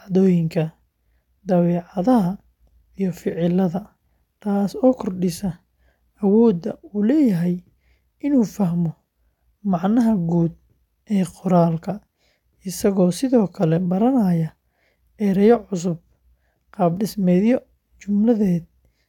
dhacdooyinka, dabeecadaha, iyo ficillada, taasoo kordhisa awoodda uu u leeyahay inuu fahmo macnaha guud ee qoraalka, isagoo sidoo kale baranaya ereyo cusub, qaab dhismeedyo jumladeed,